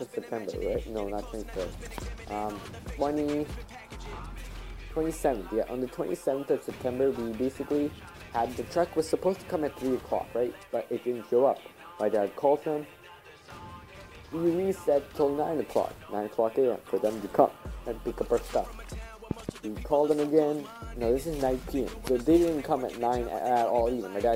of September, right? No, not 24th. Um, 20, 27th, yeah. On the 27th of September, we basically had, the truck was supposed to come at 3 o'clock, right? But it didn't show up. My dad called them. We reset till 9 o'clock, 9 o'clock a.m. for them to come and pick up our stuff. We called them again. No, this is 9 p.m. So they didn't come at 9 at all either. My dad